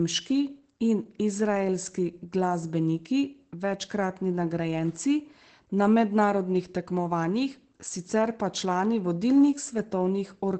nemški in izraelski glasbeniki, večkratni nagrajenci na mednarodnih tekmovanjih, sicer pa člani vodilnih svetovnih